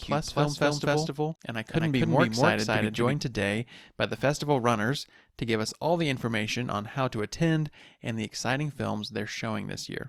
Plus Film Festival, and I couldn't be more excited to be joined today by the festival runners to give us all the information on how to attend and the exciting films they're showing this year.